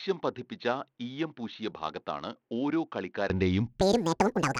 പതിപ്പിച്ച ഈയം പൂശിയ ഭാഗത്താണ് ഓരോ കളിക്കാരന്റെയും പേരും നേട്ടവും ഉണ്ടാവുക